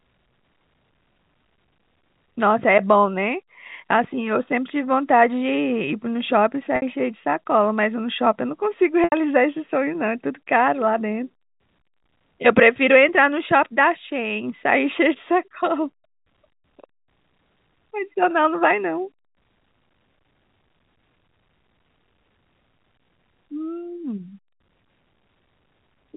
Nossa, é bom, né? Assim, eu sempre tive vontade de ir pro- no shopping e sair cheio de sacola, mas no shopping eu não consigo realizar esse sonho, não. É tudo caro lá dentro. Eu prefiro entrar no shopping da Shein, sair cheio de sacola. Adicional não vai, não. Hum.